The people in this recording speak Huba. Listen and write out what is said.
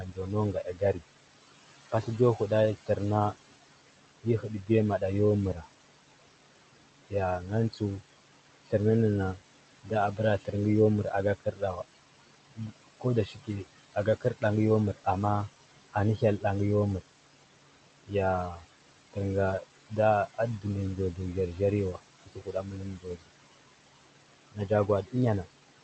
njo nau ga. a karə patlə cho huda thər na yi hətə biyama da yo məra ya ngan tsəu tlər nə na da abəra tlər nge yo məra aka kərda wo ko ɗa shike anə kəeda ngt yo məra amma a nə hyel da nge yo məra amma a nə hyel da nge yo məra ya da tə ɗunəya njo dləu zhar nyi wa ki huda məllam njo dləwa na cha ga, atə dnya nan